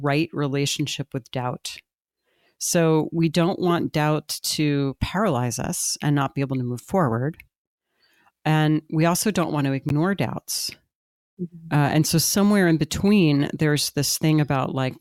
right relationship with doubt. So we don't want doubt to paralyze us and not be able to move forward. And we also don't want to ignore doubts. Mm-hmm. Uh, and so somewhere in between, there's this thing about like,